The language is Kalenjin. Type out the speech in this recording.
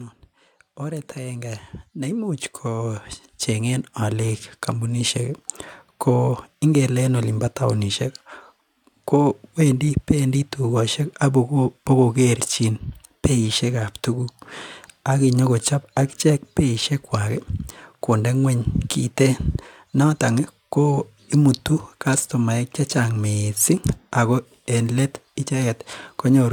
oretagenge neimuch kocheng'en ko ingele en olimpo taonisiek ko pendii tugosiek ak ibokogerchin beisiek ab tugik ak kinyokochob akichek beisiekwak kondenyweny kiten, noton komutu kastomaek chechang missing ako en leet icheget konyoru